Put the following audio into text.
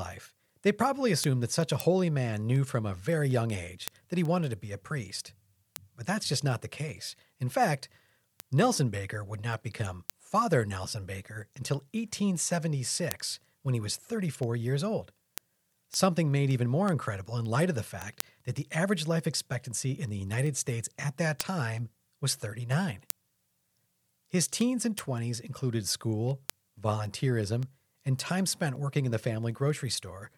life, they probably assume that such a holy man knew from a very young age that he wanted to be a priest. But that's just not the case. In fact, Nelson Baker would not become Father Nelson Baker until 1876 when he was 34 years old. Something made even more incredible in light of the fact that the average life expectancy in the United States at that time was 39. His teens and 20s included school, volunteerism, and time spent working in the family grocery store